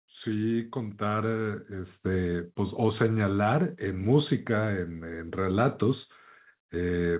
sí contar, eh, este, pues, o señalar en música, en, en relatos, eh,